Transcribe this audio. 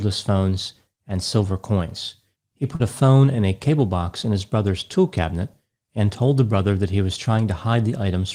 cordless phones, and silver coins. He put a phone and a cable box in his brother's tool cabinet and told the brother that he was trying to hide the items